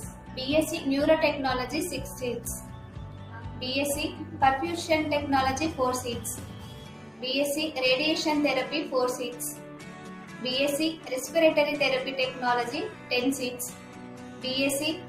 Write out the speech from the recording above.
BSc neuro technology six seats BSc perfusion technology four seats BSc radiation therapy four seats BSc respiratory therapy technology ten seats BSc